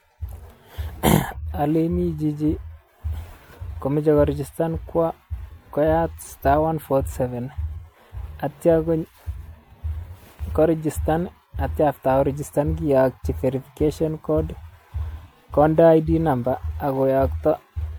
Oleini chichi komoche korigistan kwo koyat star one forty seven ak kitio kon korigistan ak kitio after korigistan kiyokyin verification code konde id number ok koyokto